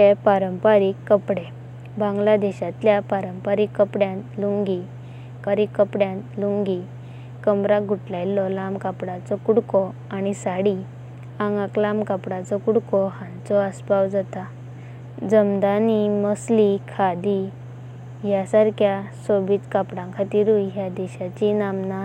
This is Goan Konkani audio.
परंपरिका कपडयांत लुंगी हो, कमराका गुठळायलो लंबा कपडाचो कुदको। आणि साडी अंगाका लंबा कपडाचो कुदको हांचा असपाव जाता। जमदानी, मसली आणि खादी ह्या सारक्या सोबीत कपडांखातीरया ह्या देशाची नामा